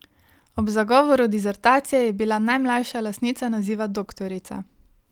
Ob zagovoru disertacije je bila najmlajša lastnica naziva doktorica.